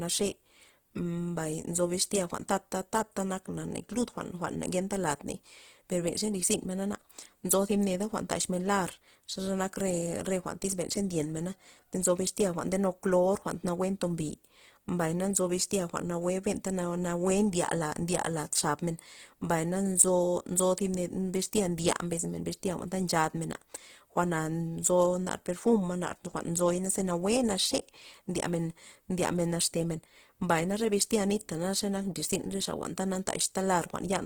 naxe, mbay nzo bixtya jwa'n tata nak na lud jwa'n- jwa'n na ngenta ladney per xe nlirzyn mena na, nzo thib neda jwa'n ndaxmen lar xe nak re tyz ze ndyen men tzo bixtya jwa'n ndenu klor jwa'n nawue ntombi, mbay na nzo bixtya jwa'n nawue anta nawue ndya la lad xab lad men, mbay na nzo- nzo thib net bixtya ndya mbes men ta nchad mena jwa'na nzo nar perfuma' nar jwa'n nzoy ze nawue naxe ndyamen- ndyamen naxtemen, mbayna re bixtil nita naxe nak nlirzyn jwa'n na ntaxta lar jwa'n